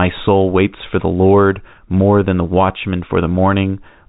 My soul waits for the Lord more than the watchman for the morning,